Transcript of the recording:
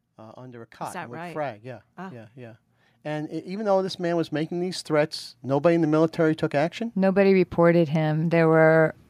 uh, under a cot. Is that right? Frag. Yeah. Ah. Yeah. Yeah. And it, even though this man was making these threats, nobody in the military took action. Nobody reported him. There were